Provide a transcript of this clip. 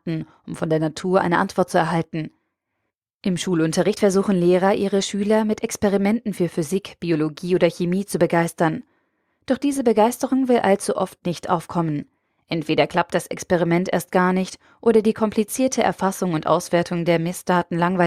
um von der Natur eine Antwort zu erhalten. Im Schulunterricht versuchen Lehrer, ihre Schüler mit Experimenten für Physik, Biologie oder Chemie zu begeistern. Doch diese Begeisterung will allzu oft nicht aufkommen. Entweder klappt das Experiment erst gar nicht, oder die komplizierte Erfassung und Auswertung der Missdaten langweilt